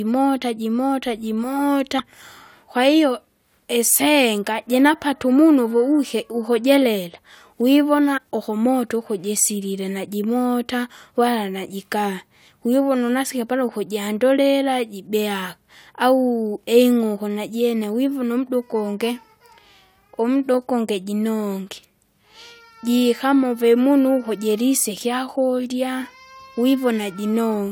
jimota jimota jimoot. Kwahiyo esenga jinapata umunu uvuwike ukujerera, wivona, ukumota ukujisilile najimota, wala najika, wivona unasike pala ukujandulila jibeaka, au ing'uku najene vivuna umda, ukunge, umda ukungi jinongye, jikama uvemunu uko jirisika ikyakurya, wivona jinonge.